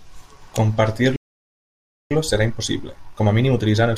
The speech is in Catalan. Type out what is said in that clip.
Compartir-los serà impossible, com a mínim utilitzant els